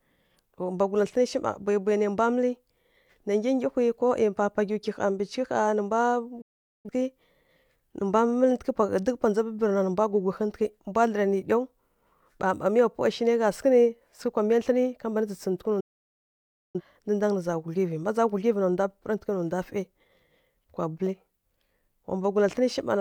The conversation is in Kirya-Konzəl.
wa mbwagula thlǝnǝ shi daw-daw nai mbwa mǝlǝ, na nggyi nggyihwi ˈyi mpa gyi kyi cighǝ nǝ mbwa gugughǝntǝghǝ, nǝ mbwa mǝlǝntǝghǝ duk pwa ndza bǝbǝrǝ rǝ nǝmbwa gugughǝntǝghǝ, mbwa dlǝra nǝ ɗyaw ɓa mma mimwa pawa shi nai gha sǝghǝ nǝ sǝghǝ kwa miya thlǝnǝ ka mnba tsǝghǝtǝghǝ nǝ ɗa nǝ za gudlyivǝ. Má za gudlyivǝ na ka mban nǝ ndwa ɗa nǝ ndwa fai kwa bǝlǝ. Wa mbwagula thlǝnǝ shi mma nai